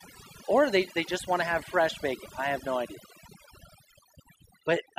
or they, they just want to have fresh bacon. I have no idea. But